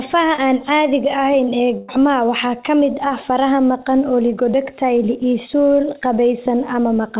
Lafaha aan caadiga ahayn ee gacmaha waxaa ka mid ah faraha maqan (oligodactyly) iyo suul qaabaysan ama maqan.